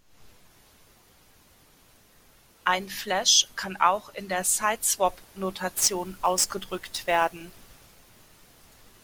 Ein Flash kann auch in der Siteswap-Notation ausgedrückt werden.